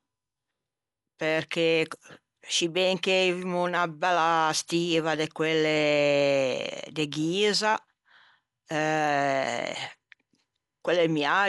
perché sciben che aveivimo unna bella stiva de quelle de ghisa quelle miage